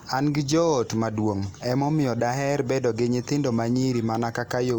An gi joot maduong', omiyo daher bedo gi nyithindo ma nyiri mana kaka